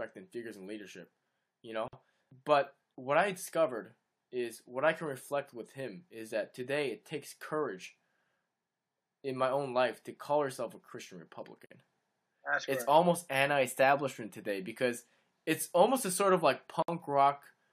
in figures and leadership, you know? But what I discovered is what I can reflect with him is that today it takes courage in my own life to call herself a Christian Republican it's almost anti-establishment today because it's almost a sort of like punk rock.